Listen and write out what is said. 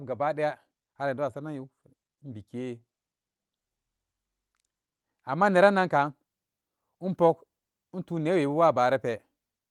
gaba daya nedan asaranan wii biki amma nerannankaan inpok intun neewebu waa baarape